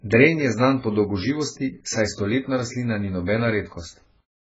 Dren je znan po dolgoživosti, saj stoletna rastlina ni nobena redkost.